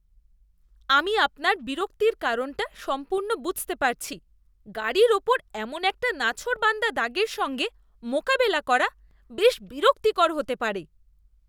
আমি আপনার বিরক্তির কারণটা সম্পূর্ণ বুঝতে পারছি। গাড়ির ওপর এমন একটা নাছোড়বান্দা দাগের সঙ্গে মোকাবেলা করা বেশ বিরক্তিকর হতে পারে।